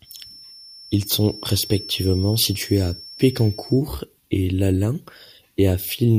Ils sont respectivement situés à Pecquencourt et Lallaing, et à